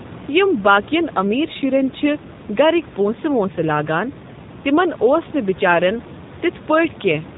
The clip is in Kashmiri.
یِم باقین امیر شُرٮ۪ن چھِ گرکۍ پۄنٛسہٕ وۄنٛسہٕ لاگان، تِمن اوس نہٕ بچارٮ۪ن تِتھ پٲٹھٮۍ کینٛہہ